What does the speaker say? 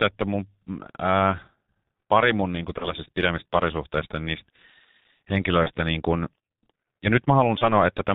että mun ää, pari mun niin kuin tällaisista pidemmistä parisuhteista niistä henkilöistä niin kuin, ja nyt mä haluan sanoa, että tämä